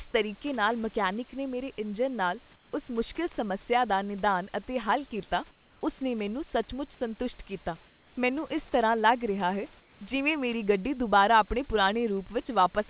ਤਰੀਕੇ ਨਾਲ ਮਕੈਨਿਕ ਨੇ ਮੇਰੇ ਇੰਜਣ ਨਾਲ ਉਸ ਮੁਸ਼ਕਲ ਸਮੱਸਿਆ ਦਾ ਨਿਦਾਨ ਅਤੇ ਹੱਲ ਕੀਤਾ, ਉਸ ਨੇ ਮੈਨੂੰ ਸੱਚਮੁੱਚ ਸੰਤੁਸ਼ਟ ਕੀਤਾ, ਮੈਨੂੰ ਇਸ ਤਰ੍ਹਾਂ ਲੱਗ ਰਿਹਾ ਹੈ ਜਿਵੇਂ ਮੇਰੀ ਗੱਡੀ ਦੁਬਾਰਾ ਆਪਣੇ ਪੁਰਾਣੇ ਰੂਪ ਵਿੱਚ ਵਾਪਸ